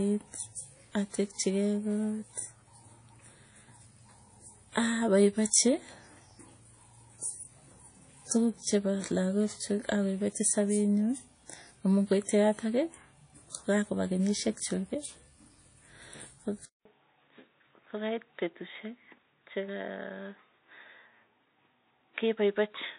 Atekchi kei kooti, apaipochii, tukuk chepo lagok chuk, apaipachi sapee nyuu amuu ngoiteyotok ko kakopa kenyisiek chuuki, kokait kokait petusyek cheka kepoipachi